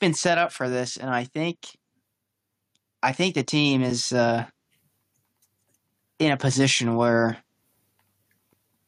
been set up for this, and I think I think the team is uh, in a position where